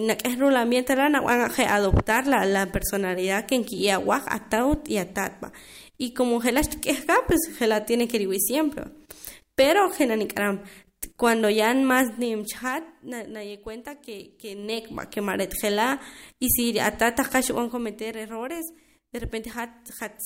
nak'eja ruu la ambiente laa' nab'an je' adoptar laa la personalidad ke nkiye' awah atuut y ataat va y como je'laa xtik'eja qa pues je'laa' tiene ke riwii' siempre va pero je' naniq'aram cuando ya mas nim cha hat na naye' cuenta ke nek' va ke man re'ta je'laa' y si ataat tah qa' xib'an cometer errores derrepente hat hat